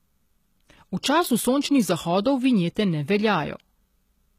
V času sončnih zahodov vinjete ne veljajo.